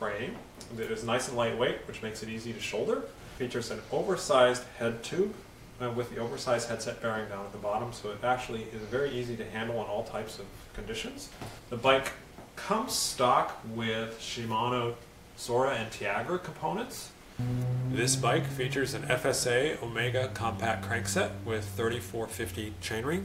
frame that is nice and lightweight, which makes it easy to shoulder. It features an oversized head tube uh, with the oversized headset bearing down at the bottom, so it actually is very easy to handle in all types of conditions. The bike comes stock with Shimano Sora and Tiagra components. This bike features an FSA Omega compact crankset with 3450 chainrings.